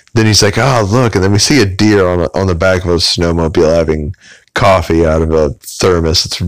then he's like, "Oh, look!" And then we see a deer on a, on the back of a snowmobile having coffee out of a thermos. It's